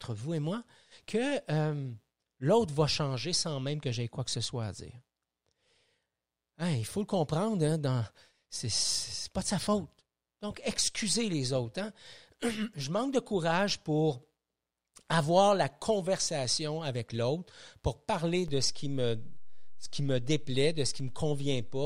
vous et moi, que euh, l'autre va changer sans même que j'aie quoi que ce soit à dire. Hein, il faut le comprendre, hein, n'est c'est pas de sa faute. Donc, excusez les autres. Hein. Je manque de courage pour avoir la conversation avec l'autre, pour parler de ce qui, me, ce qui me déplaît, de ce qui me convient pas,